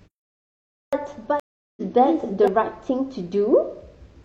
but is that the right thing to do